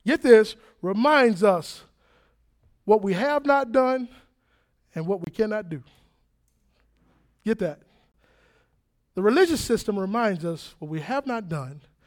get this, reminds us what we have not done and what we cannot do. Get that. The religious system reminds us what we have not done